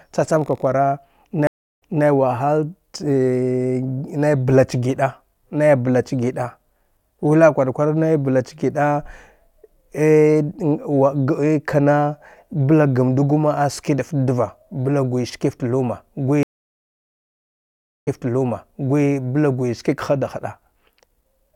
cha-cham ka kwana nai wahal nao blach gida-nai blach gida wi la’a kwar da kwara gh nai blaach gida e kanna bla gamdu gma asku daft dva bla gwi skifta luma gwi bla gwi ski kaha’ ada hɗa